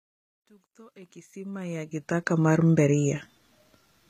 tug tho e kisima ya kithaka mar mberia